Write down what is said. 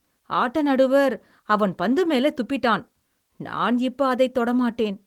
ஆட்ட நடுவர், அவன் பந்துமேல துப்பிட்டான். நான் இப்ப அதைத் தொட மாட்டேன்.